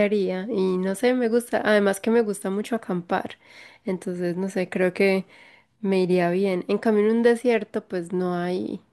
haría, y no sé, me gusta, además que me gusta mucho acampar, entonces, no sé, creo que me iría bien. En cambio, en un desierto, pues no hay,